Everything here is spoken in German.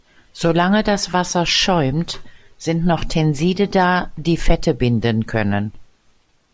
Solange das Wasser schäumt, sind noch Tenside da, die Fette binden können.